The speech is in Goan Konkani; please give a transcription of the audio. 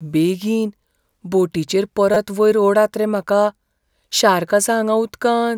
बेगीन! बोटीचेर परत वयर ओडात रे म्हाका, शार्क आसा हांगा उदकांत.